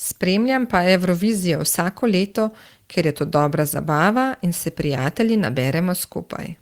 Spremljam pa Evrovizijo vsako leto, ker je to dobra zabava in se prijatelji naberemo skupaj.